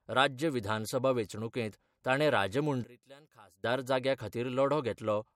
राज्य विधानसभा वेंचणुकेंत ताणें राजमुंड्रींतल्यान खासदार जाग्या खातीर लढो घेतलो